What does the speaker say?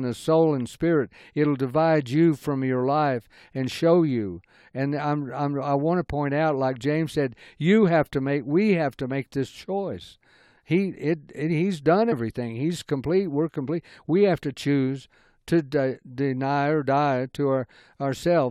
the soul and spirit it'll divide you from your life and show you and i'm, I'm i want to point out like james said you have to make we have to make this choice he it, it he's done everything he's complete we're complete we have to choose to de- deny or die to our, ourself.